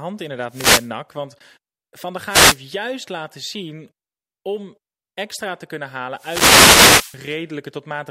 hand inderdaad nu bij NAC? Want Van der Gaag heeft juist laten zien om extra te kunnen halen uit een redelijke tot matige